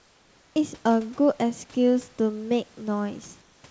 it's a good excuse to make noise